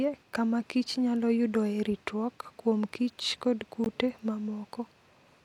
kama kich nyalo yudoe ritruok kuom kich kod kute mamoko.